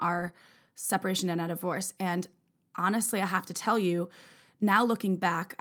our separation and a divorce and honestly i have to tell you now looking back